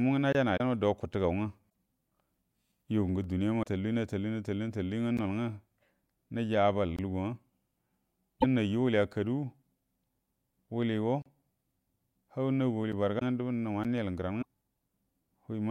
ngə najananə dana do guttugau nga yu ngə duniya natalli natalli natalli natalli nga nol nga niji abal luguwa naju wali a kadugu wuligo hau nggu wuli barəganə nga numa aiyel ngəranə huwi